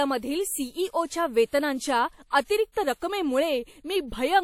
एरियामधील सी.ई.ओ.च्या वेतनांच्या अतिरिक्त रकमेमुळे मी भयंकर